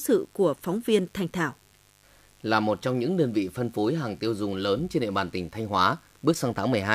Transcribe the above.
sự của phóng viên Thành Thảo là một trong những đơn vị phân phối hàng tiêu dùng lớn trên địa bàn tỉnh Thanh Hóa. Bước sang tháng 12,